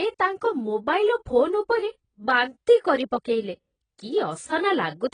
ତାଙ୍କ mobile phone ଉପରେ ବାନ୍ତି କରିପକେଇଲେ । କି ଅସନା ଲାଗୁଥିଲା!